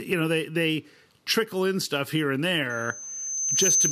you know they they trickle in stuff here and there just to be